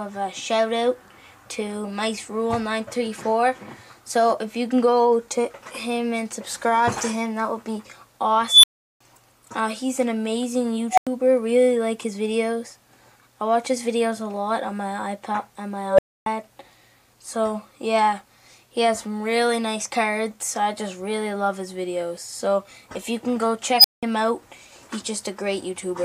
of a shout out to micerule Rule 934. So if you can go to him and subscribe to him, that would be awesome. Uh, he's an amazing YouTuber. Really like his videos. I watch his videos a lot on my iPod, on my iPad. So yeah. He has some really nice cards. I just really love his videos. So if you can go check him out, He's just a great YouTuber,